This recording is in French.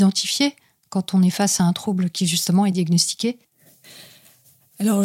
identifiées quand on est face à un trouble qui justement est diagnostiqué. Alors,